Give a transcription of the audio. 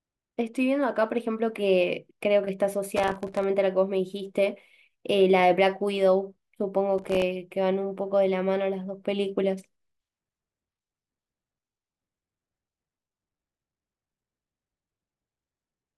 Estoy viendo acá, por ejemplo, que creo que está asociada justamente a la que vos me dijiste, eh, la de Black Widow. Supongo que, que van un poco de la mano las dos películas.